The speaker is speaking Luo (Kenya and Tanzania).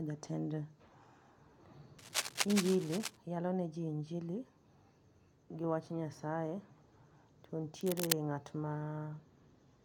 jatend injili yaloneji injili gi wach Nyasae, to ntiere ng'at ma